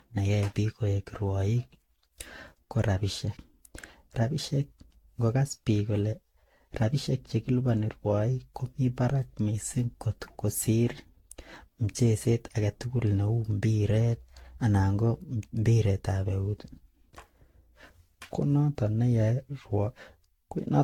neyoe bik koik ruoik ko rabishek, rabishek nkokas bik kole rabishek chekiliponin ruoik komii barak missing kot kosir muchezet agetukul neo mpiret anan ko mpiretab eut tii konoton neyoe noton konoton